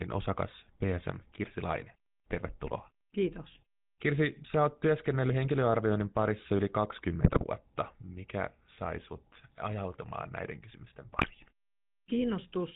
osakas PSM Laine. Tervetuloa. Kiitos. Kirsi, sä oot työskennellyt henkilöarvioinnin parissa yli 20 vuotta. Mikä sai sut ajautumaan näiden kysymysten pariin? Kiinnostus